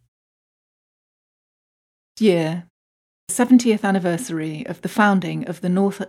year 70th anniversary of the founding of the North